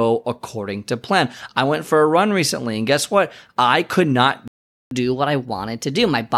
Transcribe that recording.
go according to plan. I went for a run recently and guess what? I could not do what I wanted to do. My